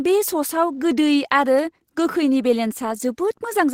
बे स'सआव गोदै आरो गोखैनि बेलेन्सआ जोबोद मोजां